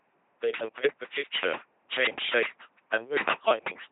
They can predict the future, change shape, and move at lightning